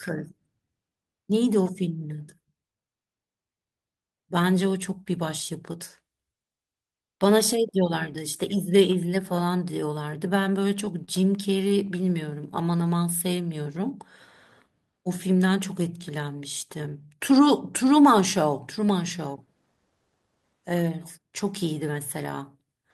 karı. Neydi o filmin adı? Bence o çok bir başyapıt. Bana şey diyorlardı işte izle izle falan diyorlardı. Ben böyle çok Jim Carrey bilmiyorum aman aman sevmiyorum. O filmden çok etkilenmiştim. True, Truman Show, Truman Show. Evet, çok iyiydi mesela.